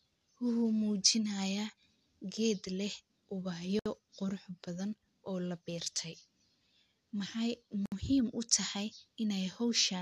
waxuu mujinaaya geed leh ubaxyo qurux badan oo la beertay. Maxay muhiim u tahay inay howshan